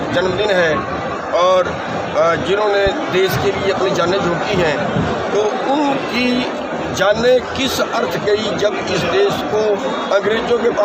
جنم دن ہے اور جنہوں نے دیش کے لیے اپنی جانیں جھونکی ہیں تو ان کی جانیں کس ارتھ گئی جب اس دیش کو انگریزوں کے